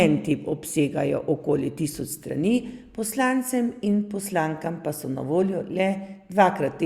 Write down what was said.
obsegajo okoli tisoč strani, poslancem in poslankam pa so na voljo le dvakrat